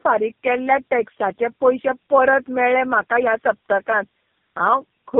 फारीक केल्ल्या टॅक्साचे पयशे परत मेळ्ळे म्हाका ह्या सप्तकांत, हांव